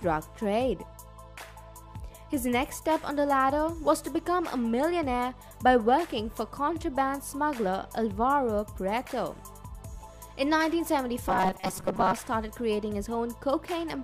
drug trade. His next step on the ladder was to become a millionaire by working for contraband smuggler Alvaro Prieto. In 1975, Escobar started creating his own cocaine